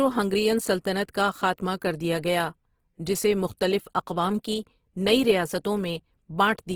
Hungarian سلطنت کا خاتمہ کر دیا گیا جسے مختلف اقوام کی نئی ریاستوں میں بانٹ